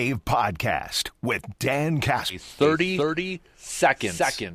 Cave Podcast with Dan Casper. 30 seconds